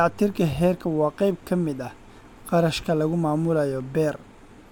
Dayactirka heerka waa qayb ka mid ah kharashka lagu maamulayo beer.